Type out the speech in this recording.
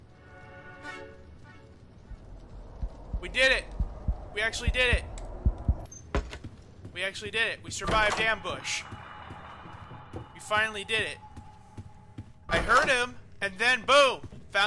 We did it! We actually did it! We actually did it. We survived ambush. We finally did it. I heard him! And then, boom! Found